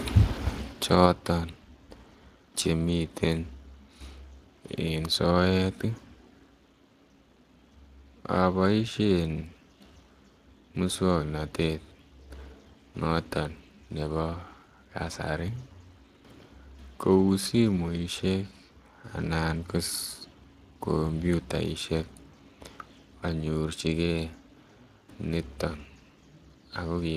choton chemiten en soet aboisien moswoknatet noton nebo kasari kou simoisiek Anan komputaisiek anyorchige niton ago ki